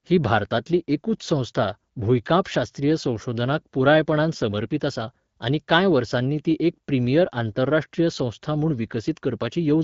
ही भारतांतली एकूच संस्था भूंयकांपशास्त्रीय संशोधनाक पुरायपणान समर्पीत आसा आनी कांय वर्सांनी ती एक प्रिमियर आंतरराश्ट्रीय संस्था म्हूण विकसीत करपाची येवजण